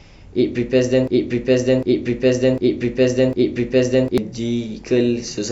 IT prepares them technological